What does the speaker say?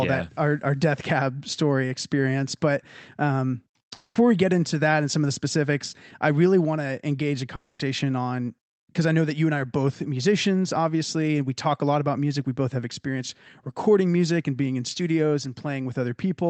yeah. that our, our Death Cab story experience, but um, before we get into that and some of the specifics, I really want to engage a conversation on because I know that you and I are both musicians, obviously, and we talk a lot about music. We both have experience recording music and being in studios and playing with other people,